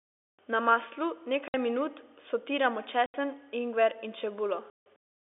Na maslu, nekaj minut, sotiramo česen, ingver in čebulo.